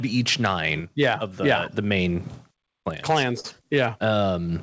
each nine yeah, of the yeah. the main clans. Clans. Yeah. Um